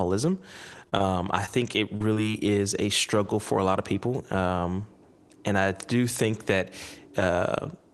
alcoholism. Um, I think it really is a struggle for a lot of people. Um, and I do think that uh,